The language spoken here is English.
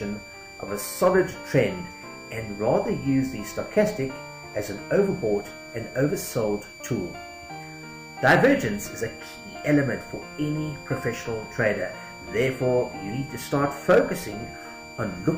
of a solid trend and rather use the stochastic as an overbought and oversold tool. Divergence is a key element for any professional trader. Therefore, you need to start focusing on